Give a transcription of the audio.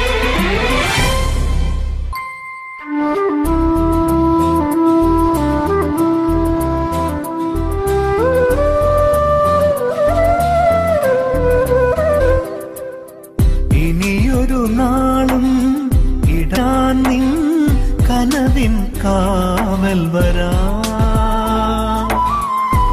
ഞാൻ നിൻ കനവിൻ കാവൽ വരാ